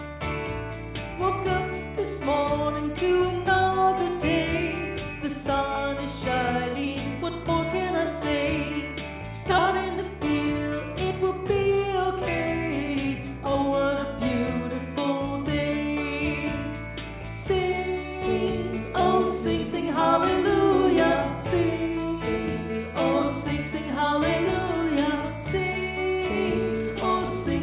this morning to another day. The sun is shining, what more can I say? Starting to feel it will be okay. Oh, what a beautiful day! Sing, sing, oh, sing, sing, hallelujah.